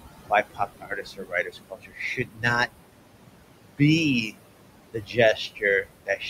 BIPOC artists or writers' culture should not be the gesture that